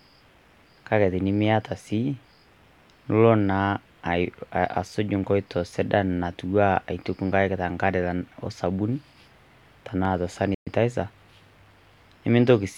kaake tinimieta sii niloo naa ashuj' nkooto sidhan naatua aituk ng'aik tee ng'are o sabuni taana tee sanitizer nimitoki